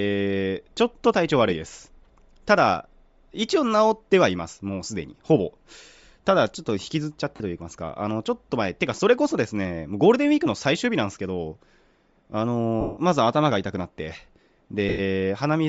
えー、ちょっと体調悪いですただ一応治ってはいますもうすでにほぼただちょっと引きずっちゃってと言いますかあのちょっと前てかそれこそですねゴールデンウィークの最終日なんですけどあのまず頭が痛くなってで鼻